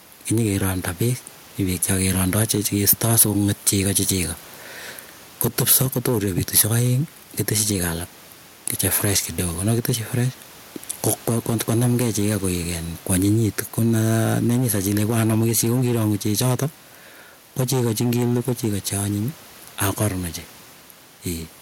kenyeke randa peek, mii peek chakerodooi chekestoi sokong'et chego che chegoo. Kotepso kotokoruryo petusyek aeng keteschi chegoo alak che fresh kidogo. Konakiteschi fresh konamkei ichegei koek iin kwanyinyitu, konaa nenyi sach ilei kokaanamakis chego kongirong'uu nenyisach ilechi kokakonamakis chogo kongirong'uu chechoto kochego chengilu, ko chego cheanyiny ako koron ochei ee.